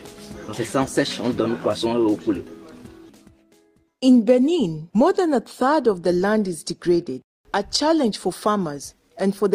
in Benin, more than a third of the land is degraded a challenge for farmers and for the